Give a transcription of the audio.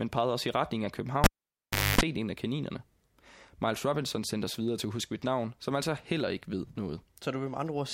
men pegede os i retning af København, set en af kaninerne. Miles Robinson sendte os videre til Husk mit navn, som altså heller ikke ved noget. Så du vil med andre ord